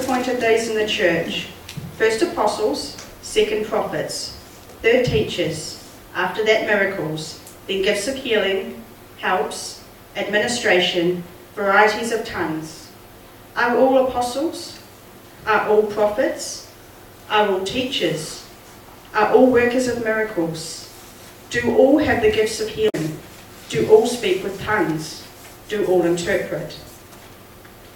appointed those in the church first apostles, second prophets, third teachers, after that miracles, then gifts of healing, helps, administration, varieties of tongues. Are all apostles? Are all prophets? are all teachers? Are all workers of miracles? Do all have the gifts of healing? Do all speak with tongues? Do all interpret?